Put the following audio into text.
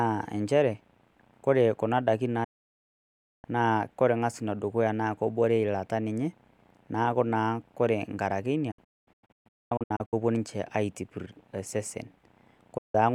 naa nchere kure kuna daikin naa kore ang'as enee dukuya naa ebore eilata ninye, neaku naa kore enkaraki ena, neaku naa kepuo ninche aitipir osesen. Kore taa